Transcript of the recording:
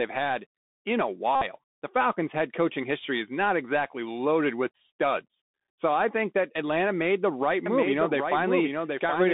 they've had in a while. The Falcons' head coaching history is not exactly loaded with studs. So I think that Atlanta made the right move. You know, they finally got rid of